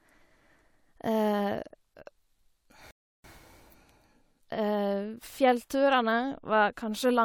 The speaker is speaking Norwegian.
Fjellturene var kanskje